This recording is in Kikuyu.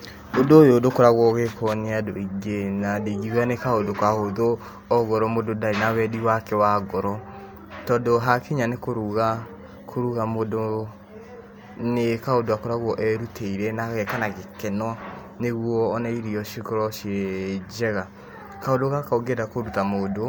Ũndũ ũyũ ndũkoragwo ũgĩkwo nĩ andũ aingĩ, na ndingiuga nĩ kaũndũ kahũthũ okorwo mũndũ ndarĩ na wendi wake wa ngoro, tondũ hakinya nĩ kũruga, kũruga mũndũ nĩ kaũndũ akoragwo erutĩire na ageka na gĩkeno, nĩguo ona irio ikorwo ciĩ njega, kaũndũ gaka ũngĩenda kũruta mũndũ,